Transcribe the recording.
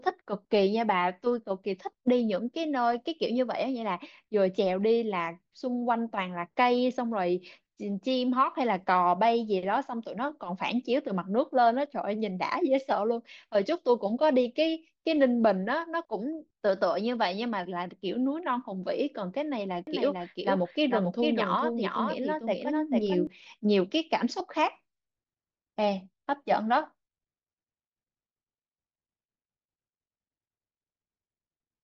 thích cực kỳ nha bà tôi cực kỳ thích đi những cái nơi cái kiểu như vậy á nghĩa là vừa chèo đi là xung quanh toàn là cây xong rồi chi- chim hót hay là cò bay gì đó xong tụi nó còn phản chiếu từ mặt nước lên đó trời ơi nhìn đã dễ sợ hồi trước tôi cũng có đi cái cái Ninh Bình đó nó cũng tựa tựa như vậy nhưng mà là kiểu núi non hùng vĩ còn cái này là kiểu là một cái rừng thu nhỏ thì tôi nghĩ nó sẽ có nhiều nhiều cái cảm xúc khác Ê, hấp dẫn đó